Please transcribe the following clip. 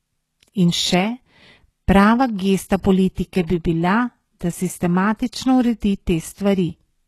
In še: "Prava gesta politike bi bila, da sistematično uredi te stvari.